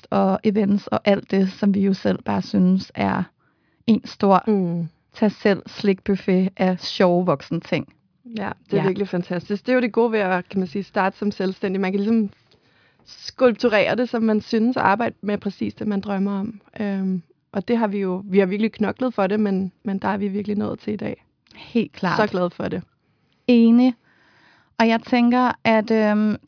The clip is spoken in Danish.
og events og alt det, som vi jo selv bare synes er en stor mm. tag selv slik buffet af sjove voksen ting. Ja, det er ja. virkelig fantastisk. Det er jo det gode ved at kan man sige, starte som selvstændig. Man kan ligesom skulpturere det, som man synes, og arbejde med præcis det, man drømmer om. Øhm, og det har vi jo, vi har virkelig knoklet for det, men, men der er vi virkelig nået til i dag. Helt klart. Så glad for det. Enig. Og jeg tænker, at øhm,